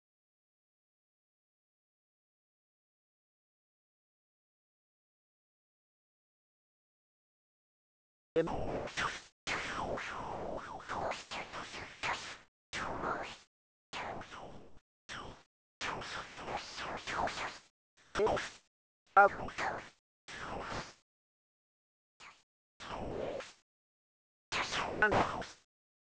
tocnigu. Onehgua ya nicpiya sesenta y siete años uan nosetiroua cualih. Miyac de no edad yomehmequeh porque uxan niman mocohcocoua catli quicuahticateh puro nacatl tlen amo servireva porque vitz hay veces que vicas mic cosas de fabrica o quivicas quemeh acelerantes